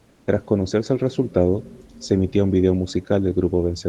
Tras conocerse el resultado, se emitía un vídeo musical del grupo vencedor.